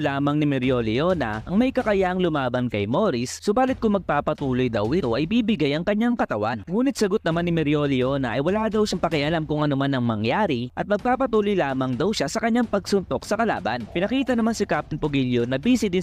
lamang ni Merioliona ang may kakayang lumaban kay Morris subalit kung magpapatuloy daw ito ay bibigay mabuhay ang kanyang katawan. Ngunit sagot naman ni Meriolio na ay wala daw siyang pakialam kung ano man ang mangyari at magpapatuloy lamang daw siya sa kanyang pagsuntok sa kalaban. Pinakita naman si Captain Pugilio na busy din